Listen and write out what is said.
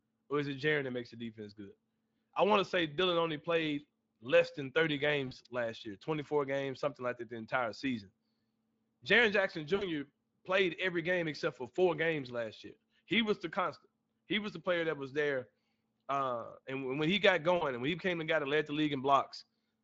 or is it Jaren that makes the defense good? I want to say Dillon only played less than 30 games last year, 24 games, something like that, the entire season. Jaren Jackson Jr. played every game except for four games last year. He was the constant. He was the player that was there. Uh, and when he got going and when he became the guy that led the league in blocks,